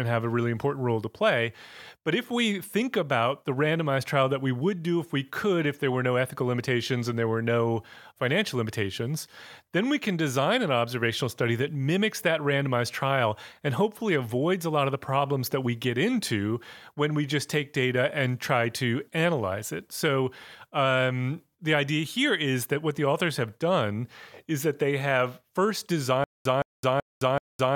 and have a really important role to play. But if we think about the randomized trial that we would do if we could, if there were no ethical limitations and there were no financial limitations, then we can design an observational study that mimics that randomized trial and hopefully avoids a lot of the problems that we get into when we just take data and try to analyze it. So, um, the idea here is that what the authors have done is that they have first designed